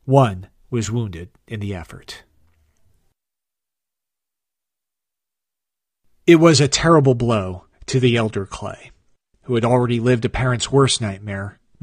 One was wounded in the effort. It was a terrible blow to the elder Clay, who had already lived a parent's worst nightmare